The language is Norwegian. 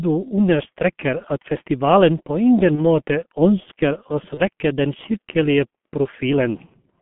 Uddu understreker at festivalen på ingen måte ønsker å svekke den kirkelige profilen.